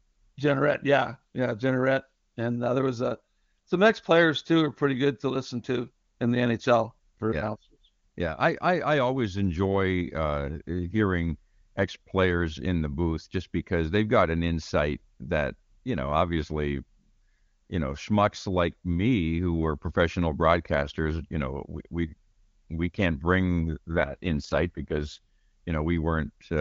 Jeanneret, yeah, yeah, Jeanneret, and uh, there was uh, some ex players too are pretty good to listen to in the NHL for yeah. Announcers. Yeah, I, I, I always enjoy uh, hearing ex players in the booth just because they've got an insight that you know obviously you know schmucks like me who are professional broadcasters you know we we, we can't bring that insight because you know we weren't